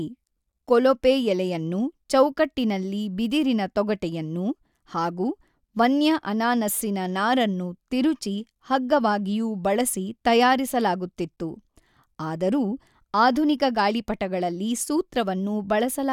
ಕೊಲೊಪೆ ಎಲೆಯನ್ನು , ಚೌಕಟ್ಟಿನಲ್ಲಿ ಬಿದಿರಿನ ತೊಗಟೆಯನ್ನು, ಹಾಗೂ ವನ್ಯ ಅನಾನಸ್ಸಿನ ನಾರನ್ನು ತಿರುಚಿ ಹಗ್ಗವಾಗಿಯೂ ಬಳಸಿ ತಯಾರಿಸಲಾಗುತ್ತಿತ್ತು, ಆದರೂ, ಆಧುನಿಕ ಗಾಳಿಪಟಗಳಲ್ಲಿ ಸೂತ್ರವನ್ನು